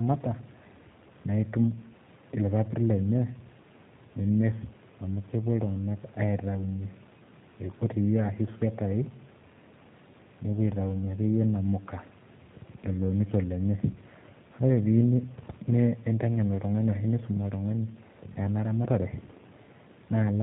itaramata, na itum irpapit lenye, nimir amu kepuo iltung'anak aitaunye irgotii ashu isuetai, nepuo aitaunye akeyie namuka lelo onito lenye. Ore piyieu ninteng'en oltung'ani ashu nisum oltung'ani enaramatare, naa